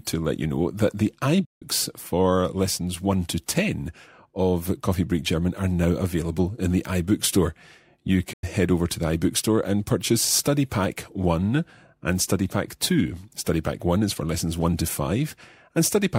to let you know that the iBooks for lessons 1 to 10 of Coffee Break German are now available in the iBook store. You can head over to the iBook store and purchase Study Pack 1 and Study Pack 2. Study Pack 1 is for lessons 1 to 5, and Study